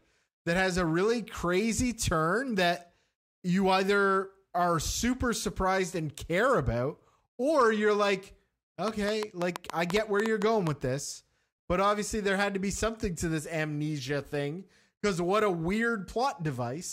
that has a really crazy turn that you either are super surprised and care about or you're like okay, like I get where you're going with this, but obviously there had to be something to this amnesia thing because what a weird plot device.